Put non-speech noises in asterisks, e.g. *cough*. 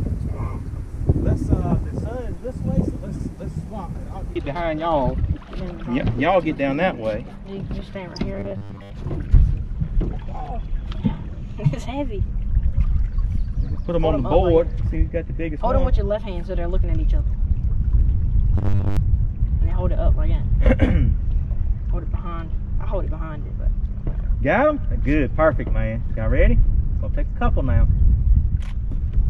Let's, uh, the this way, so let's, let's it. I'll get behind y'all. Y'all get down that way. You can just stand right here, I guess. Oh. *laughs* it's heavy. Put them Hold on the board. Like See who's got the biggest Hold one. them with your left hand so they're looking at each other. And hold it up like that. *clears throat* hold it behind. I hold it behind it, but. Got them? Good, perfect, man. Y'all ready? Gonna take a couple now.